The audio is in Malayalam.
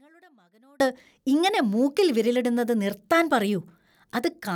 നിങ്ങളുടെ മകനോട് ഇങ്ങനെ മൂക്കിൽ വിരലിടുന്നത് നിർത്താൻ പറയൂ. അത്